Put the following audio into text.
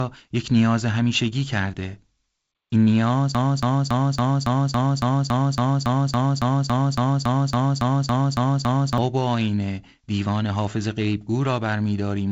یک نیاز همیشگی کرده این نیاز آب و آینه دیوان حافظ غیبگو را برمیداریم